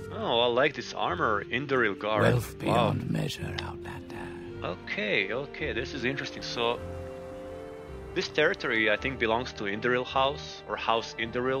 Oh, I like this armor, Indoril Guard. Wealth beyond wow. measure, Outlander. Okay, okay, this is interesting. So, this territory I think belongs to Indoril House, or House Indoril,